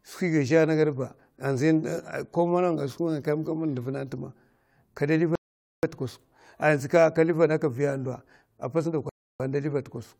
skwi ga azhè nɗba nduvna kilèng. a ndzika ka liva a aka viya ndo amana ni sai ka liva tɗ kosuk